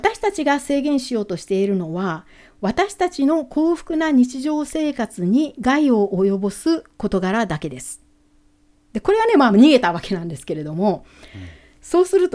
私たちが制限しようとしているのは私たちの幸福な日常生活に害を及ぼす事柄だけです。でこれはねまあ逃げたわけなんですけれども、うん、そうすると